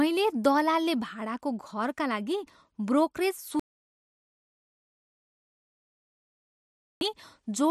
मैले दलालले भाडाको घरका लागि ब्रोकरेज पनि